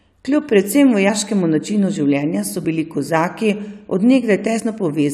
Kljub predvsem vojaškemu načinu življenja so bili kozaki od nekdaj tesno povezani